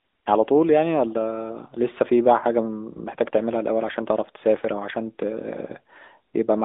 على طول يعني ولا لسه في بقى حاجة م- محتاج تعملها الاول عشان تعرف تسافر او عشان ت... يبقى